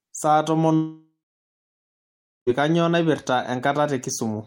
saa tomon kainyio naipirta enkata tekisumu